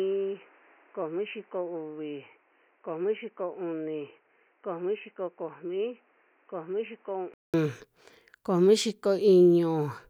iin, komi xiko uvi, komi xiko uni, komi xiko komi, komi xiko u'un, komi xiko iñu,